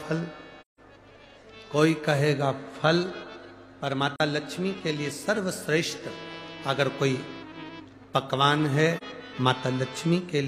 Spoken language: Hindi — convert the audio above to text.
कोई कहेगा फल और माता लक्ष्मी के लिए सर्वश्रेष्ठ अगर कोई पकवान है माता लक्ष्मी के